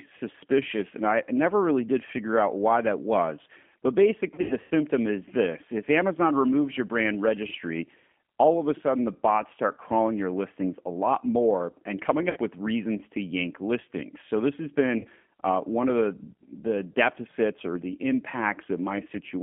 suspicious. And I never really did figure out why that was. But basically, the symptom is this if Amazon removes your brand registry, all of a sudden the bots start crawling your listings a lot more and coming up with reasons to yank listings. So, this has been uh, one of the, the deficits or the impacts of my